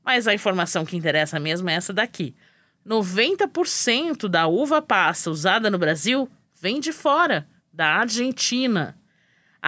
mas a informação que interessa mesmo é essa daqui. 90% da uva passa usada no Brasil vem de fora, da Argentina. A